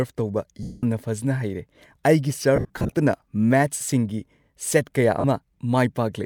ꯇꯧꯕ ꯌꯥꯝꯅ ꯐꯖꯅ ꯍꯩꯔꯦ꯫ ꯑꯩꯒꯤ ꯁꯔꯚꯈꯛꯇꯅ ꯃꯦꯆꯁꯤꯡꯒꯤ ꯁꯦꯠ ꯀꯌꯥ ꯑꯃ ꯃꯥꯏ ꯄꯥꯛꯂꯦ